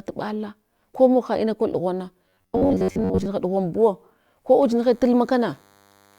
luɓala, ko moghan ina kol dughana, awan thatina uzdinha dughanbuwo, ko uzdinhe tul ma kana